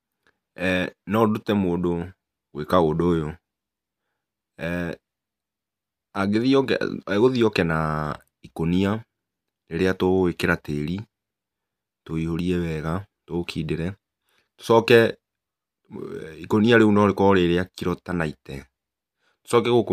Nondute mũndũ gwĩka ũndũ ũyũ, angĩthiĩ oke, egũthiĩ oke na ikũnia rĩrĩa tũgũĩkĩra tĩri, tũiyũrie wega, tũũkindĩre, tũcoke ikũnia rĩu norĩkorwo rĩ rĩa kilo ta naite, tũcoke gũkũ